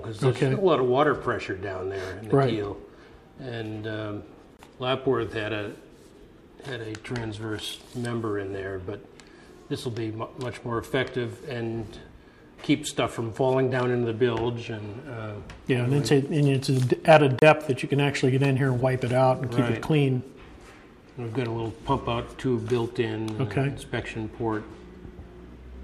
because there's okay. a lot of water pressure down there in the right. keel. And um, Lapworth had a had a transverse member in there, but this will be much more effective and keep stuff from falling down into the bilge and. Uh, Yeah, and it's, a- and it's a- at a depth that you can actually get in here and wipe it out and keep Right. it clean. We've got a little pump out tube built in. uh, Okay. Inspection port.